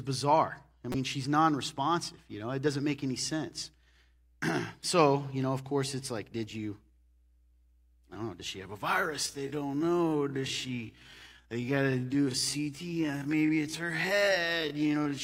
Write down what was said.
bizarre. I mean, she's non responsive, you know, it doesn't make any sense. so, you know, of course, it's like, did you, I don't know, does she have a virus? They don't know. Does she, they got to do a CT? Uh, maybe it's her head. You know, did